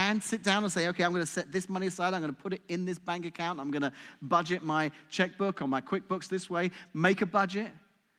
sit down and say, okay, I'm going to set this money aside. I'm going to put it in this bank account. I'm going to budget my checkbook or my QuickBooks this way. Make a budget